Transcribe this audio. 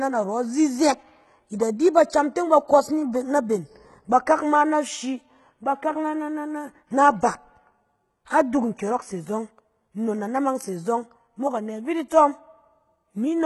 narɔ zizɛɛt, i da di bacam teng ba kɔs naben, bakak ma na shi, bakak na-na-na abat, aduk nkyɔrɔng se zɔng, nnon nanaman se zɔng, mok anɛ? Vit itsɔm. Imi